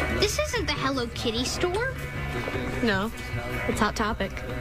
This isn't the Hello Kitty store. No, it's Hot Topic.